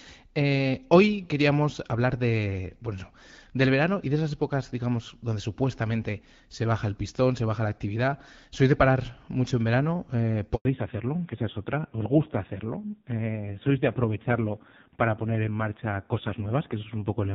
Eh, hoy queríamos hablar de, bueno, del verano y de esas épocas, digamos, donde supuestamente se baja el pistón, se baja la actividad. Sois de parar mucho en verano, eh, podéis hacerlo, que esa es otra, os gusta hacerlo, eh, sois de aprovecharlo para poner en marcha cosas nuevas, que eso es un poco el